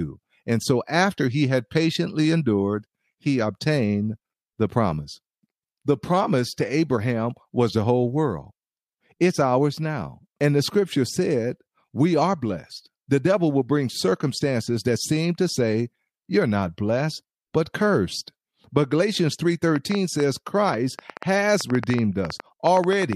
you. And so, after he had patiently endured, he obtained the promise. The promise to Abraham was the whole world. It's ours now. And the scripture said, We are blessed. The devil will bring circumstances that seem to say, you're not blessed, but cursed. But Galatians 3:13 says Christ has redeemed us already